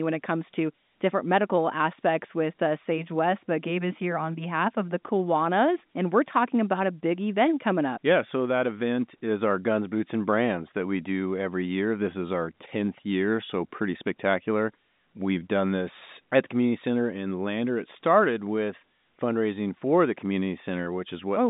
when it comes to different medical aspects with uh, Sage West, but Gabe is here on behalf of the Kiwanis, and we're talking about a big event coming up. Yeah, so that event is our Guns, Boots, and Brands that we do every year. This is our 10th year, so pretty spectacular. We've done this at the community center in Lander. It started with fundraising for the community center, which is what oh,